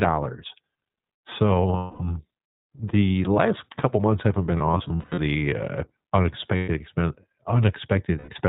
So um, the last couple months haven't been awesome for the uh, unexpected expense unexpected